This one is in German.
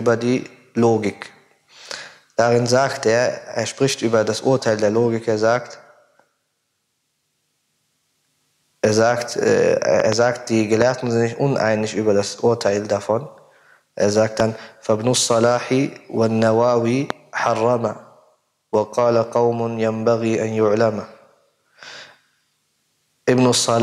über die Logik. Darin sagt er, er spricht über das Urteil der Logik, er sagt, er sagt, äh, er sagt, die Gelehrten sind nicht uneinig über das Urteil davon. Er sagt dann, فَابْنُ الصَّلَاحِ وَالنَّوَاوِي حَرَّمَ وَقَالَ قَوْمٌ يَنْبَغِي أَنْ يُعْلَمَ Ibn